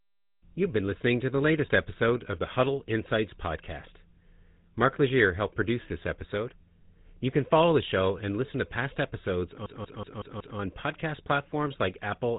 You've been listening to the latest episode of the Huddle Insights podcast. Mark Legier helped produce this episode. You can follow the show and listen to past episodes on podcast platforms like Apple